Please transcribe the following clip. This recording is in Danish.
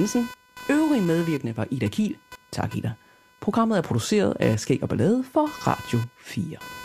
Jensen. Øvrige medvirkende var Ida Kiel. Tak, Ida. Programmet er produceret af Skæg og Ballade for Radio 4.